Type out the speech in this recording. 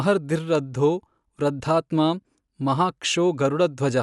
ಮಹರ್ದ್ಧಿರೃದ್ಧೋ ವೃದ್ಧಾತ್ಮಾ ಮಹಾಕ್ಷೋ ಗರುಡಧ್ವಜಃ।